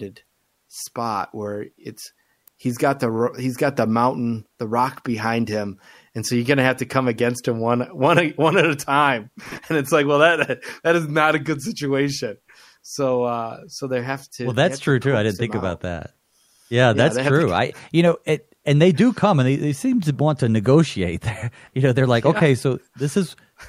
spot where it's he's got the he's got the mountain, the rock behind him, and so you're gonna have to come against him one one one at a time. And it's like, well, that that is not a good situation. So uh so they have to. Well, that's true to too. I didn't think out. about that. Yeah, yeah that's true. To... I you know it and they do come and they, they seem to want to negotiate There, you know they're like yeah. okay so this is